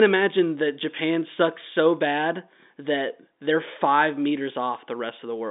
imagine that Japan sucks so bad that they're five meters off the rest of the